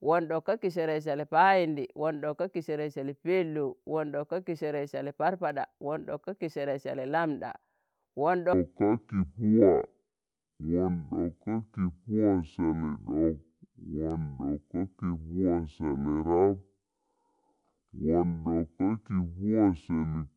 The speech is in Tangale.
won ɗok ka ki serei sali payindi, won ɗok ka ki serei sali pelou, won ɗok ka ki serei sali parpaɗa, won ɗok ka ki serei sali lambɗa, won ɗok ka ki puwa. won ɗok ka ki puwa sali ɗok, won ɗok ka ki puwa sali rab, won ɗok ka ki puwa sali